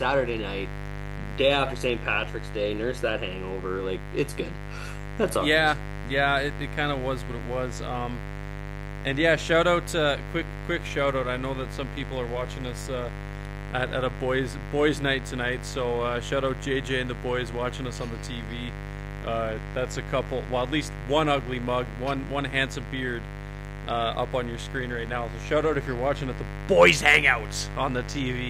Saturday night, day after St. Patrick's Day, nurse that hangover. Like it's good. That's all. Yeah, yeah. It, it kind of was what it was. Um, and yeah, shout out. to quick quick shout out. I know that some people are watching us. Uh, at, at a boys boys night tonight, so uh, shout out JJ and the boys watching us on the TV. Uh, that's a couple. Well, at least one ugly mug, one one handsome beard uh, up on your screen right now. So shout out if you're watching at the boys' hangouts on the TV